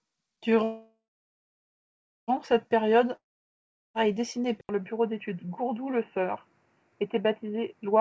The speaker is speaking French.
Durant cette période appareils dessinés par le bureau d’études Gourdou-Leseurre étaient baptisés Loire-Gourdou-Leseurre.